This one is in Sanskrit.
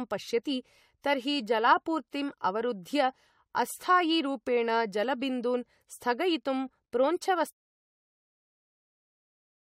पश्यति तर्हि जlलापूर्तिं अवरुद्ध्य अस्थायीरूपेण जलबिन्दून् स्थगयितुं प्रोञ्छवस्त्राणां कटोराणां वा उपयोगं